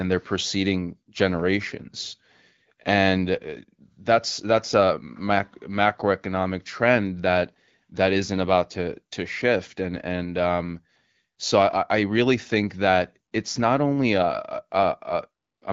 than their preceding generations. And uh, that's that's a mac- macroeconomic trend that that isn't about to to shift and and um, so I, I really think that it's not only a, a, a